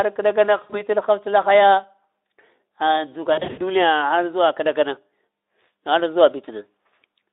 koɗakana həmi təɗ-haf təɗ-haya ah dzukaɗ aŋ duniya har zuwa kəɗakana har zuwa bitna